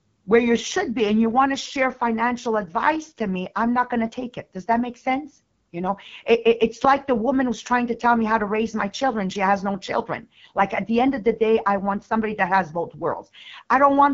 where you should be and you want to share financial advice to me, I'm not going to take it. Does that make sense? You know, it, it, it's like the woman who's trying to tell me how to raise my children. She has no children. Like at the end of the day, I want somebody that has both worlds. I don't want